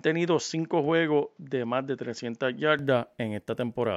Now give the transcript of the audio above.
tenido cinco juegos de más de 300 yardas en esta temporada.